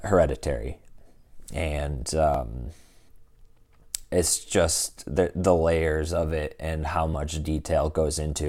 Hereditary, and um, it's just the the layers of it and how much detail goes into